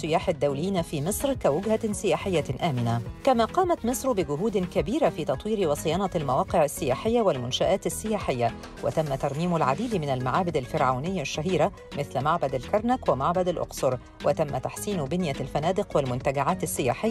السياح الدوليين في مصر كوجهة سياحية آمنة كما قامت مصر بجهود كبيرة في تطوير وصيانة المواقع السياحية والمنشآت السياحية وتم ترميم العديد من المعابد الفرعونية الشهيرة مثل معبد الكرنك ومعبد الأقصر وتم تحسين بنية الفنادق والمنتجعات السياحية